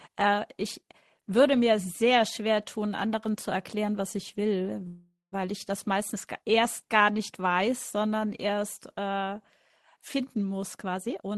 Äh, ich würde mir sehr schwer tun, anderen zu erklären, was ich will, weil ich das meistens ga- erst gar nicht weiß, sondern erst äh, finden muss quasi. Und